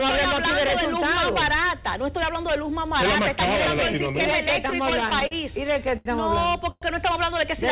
hablando de luz más barata, no estoy hablando de luz más barata, estamos hablando del sistema eléctrico del país. ¿Y de qué estamos hablando? No, porque no estamos hablando de que si la